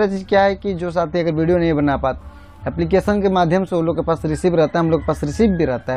चीज़ क्या है कि जो साथी अगर वीडियो नहीं बना पाते एप्लीकेशन के माध्यम से उन लोग के पास रिसीव रहता है हम लोग के पास रिसीव भी रहता है